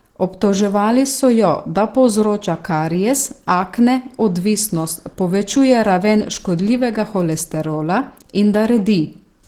Obtoževali so jo, da povzroča karies, akne, odvisnost, povečuje raven škodljivega holesterola in da redi.